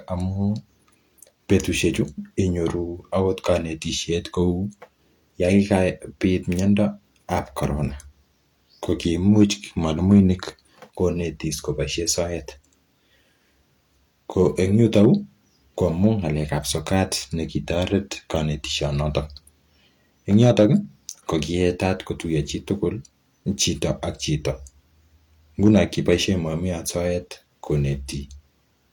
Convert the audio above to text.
amun betusheju inyoru agot konetishet kou yon kigabit miondo nebo Corona kogikamuch mwalimuinik konetis koboisie soet. Ko en yuto yu ko amun ng'alekab sokat negitoret konetishonoto. En yoto kogiyetat kotuiyo chitugul, chito ak chito, nguno kiboishen mwalimuinik soet konetis.